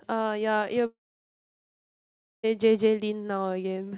uh ya it will say J_J-Lin now again